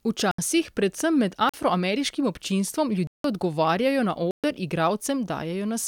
Včasih, predvsem med afroameriškim občinstvom, ljudje odgovarjajo na oder, igralcem dajejo